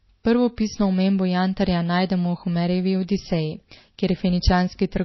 Prvo pisno omembo jantarja najdemo v Homerjevi Odiseji, kjer feničanski